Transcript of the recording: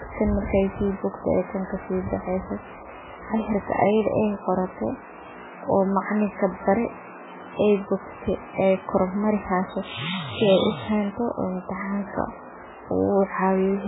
kaan markay sii bogto ay kaan kasibaxayso cashirkii ayadha ay qorote oo macalinka baare ay bogte ay koor marihayso sii ay ufahamto oo imtixanka oo ucawiyo